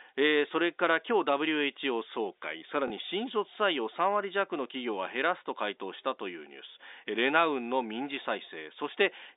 えー、それから今日 WHO 総会さらに新卒採用3割弱の企業は減らすと回答したというニュースレナウンの民事再生そして、